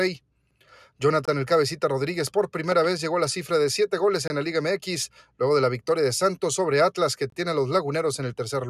Jonathan el Cabecita Rodríguez por primera vez llegó a la cifra de siete goles en la Liga MX, luego de la victoria de Santos sobre Atlas que tiene a los laguneros en el tercer